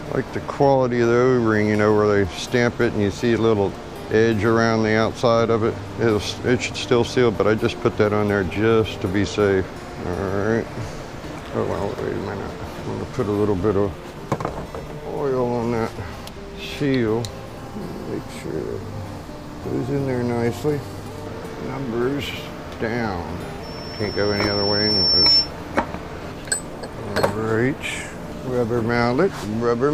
like the quality of the O-ring, you know, where they stamp it and you see a little edge around the outside of it. It'll, it should still seal, but I just put that on there just to be safe. All right. Oh, well, wait a minute. I'm gonna put a little bit of oil on that seal. Make sure it goes in there nicely. Numbers down. Can't go any other way anyways. All right. Rubber mallet, rubber